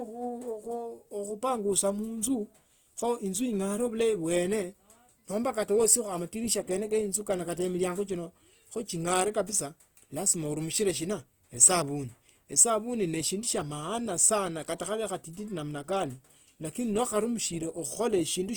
khupangusa munzu kho inzu ing’ane bulayo bweme nomba kata uosiekho madirisha kene kano kata amuliango chino kho ching’are kabisa lasima unimishile esabuni, esabuni neshindushia maana sana kata khabee khatiti namna gani lakini no onumushila ukhukhola shindu